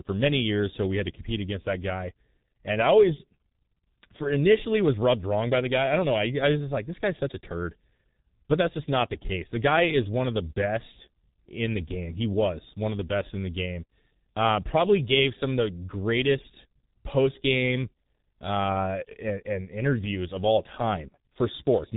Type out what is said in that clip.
for many years. So we had to compete against that guy, and I always, for initially, was rubbed wrong by the guy. I don't know. I, I was just like, this guy's such a turd. But that's just not the case. The guy is one of the best in the game. He was one of the best in the game. Uh, probably gave some of the greatest post game uh, and, and, interviews of all time for sports,